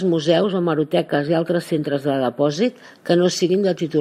museus, hemeroteques i altres centres de depòsit que no siguen de